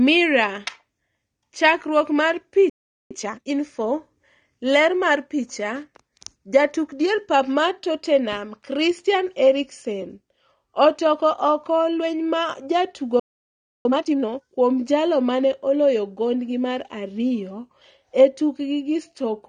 (Mirror) Chakruok mar picha, Inpho. Ler mar picha, Jatuk dier pap mar Tottenham Christian Eriksen otoko oko lweny ma jotugo mar timno kuom jalo mane oloyo gondgi mar ariyo e tukgi gi Stoke